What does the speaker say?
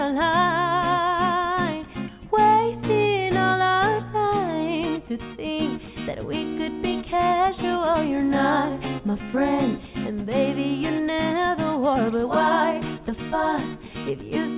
line Wasting to think that we could be casual. You're not my friend, and baby, you never were. But why the fuss if you